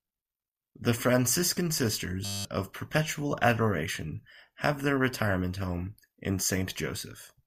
The Franciscan Sisters of Perpetual Adoration have their retirement home in Saint Joseph.